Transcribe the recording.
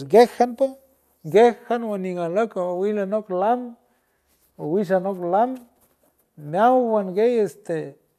guejan puej guejan guej nigajlock awin anock lan owish anok lan meawan guey este